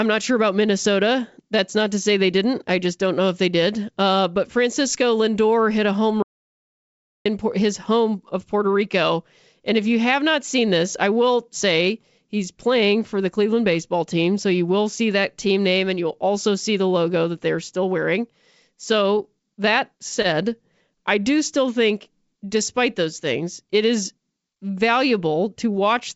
I'm not sure about Minnesota. That's not to say they didn't. I just don't know if they did. Uh, but Francisco Lindor hit a home in his home of Puerto Rico. And if you have not seen this, I will say He's playing for the Cleveland baseball team, so you will see that team name and you'll also see the logo that they're still wearing. So, that said, I do still think, despite those things, it is valuable to watch